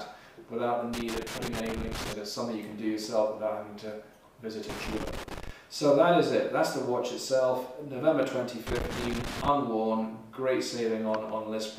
without the need of putting any links in it's something you can do yourself without having to visit a jeweler so that is it, that's the watch itself, November 2015, unworn, great saving on, on list